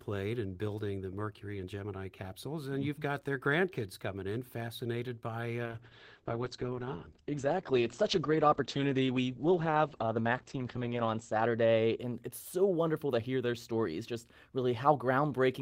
played in building the Mercury and Gemini capsules. And you've mm-hmm. got their grandkids coming in fascinated by, uh, by what's going on. Exactly. It's such a great opportunity. We will have uh, the Mac team coming in on Saturday. And it's so wonderful to hear their stories, just really how groundbreaking